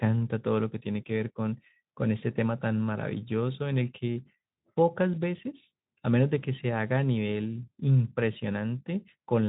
encanta todo lo que tiene que ver con, con este tema tan maravilloso en el que pocas veces, a menos de que se haga a nivel impresionante con